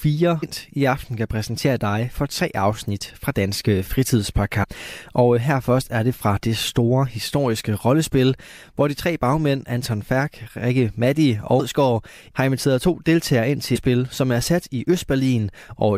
4, Svindt, i aften kan præsentere dig for tre afsnit fra Danske Fritidspodcast. Og øh, her først er det fra det store historiske rollespil, hvor de tre bagmænd Anton Færk, Rikke Maddi og Bådsgaard har inviteret to deltagere ind til rollespil, som er sat i Østberlin, og